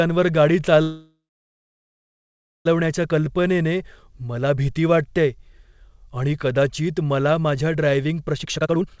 गाडी चालवण्याच्या कल्पनेने मला भीती वाटतेय आणि कदाचित मला माझ्या ड्रायव्हिंग प्रशिक्षकाकडून